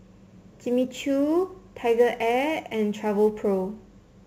Jimmy Choo TigerAir and Travelpro